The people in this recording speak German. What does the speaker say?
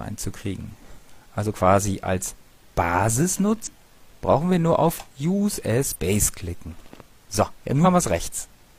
reinzukriegen. Also quasi als Basis nutzen, brauchen wir nur auf Use as Base klicken. So, ja, nun haben wir es rechts.